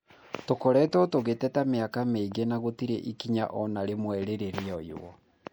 Tũkoretwo tũgĩteta mĩaka mĩingĩ na gũtirĩ ikinya onarĩmwe rĩrĩ rĩoywo